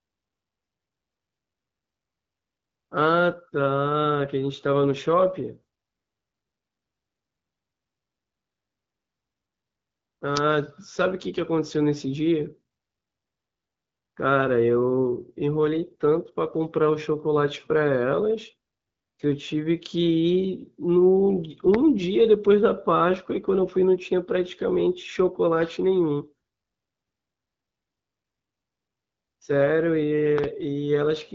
Ah, tá, que a gente estava no shopping. Ah, sabe o que que aconteceu nesse dia? Cara, eu enrolei tanto para comprar os chocolates para elas que eu tive que ir no, um dia depois da Páscoa e quando eu fui não tinha praticamente chocolate nenhum. Sério, e, e elas